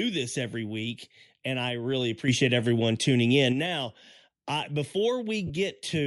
this every week. And I really appreciate everyone tuning in. Now, I, before we get